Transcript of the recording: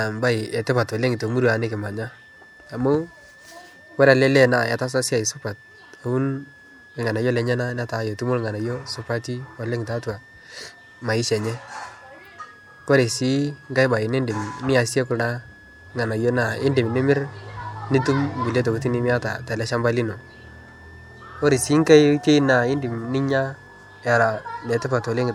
baye etipat oleng' temurua nikimanya amu kore ale lee naa etaasa siai supat aun lng'anayo lenyana netaa etumo lng'anayo supati oleng' taatwa maisha enye, kore sii nkae baye nindim niase kuna lng'anayo naa indim nimir nitum nkule tokitin nimiyata tale shamba lino. Ore sii nkae oitoi naa indim ninya era letipat oleng'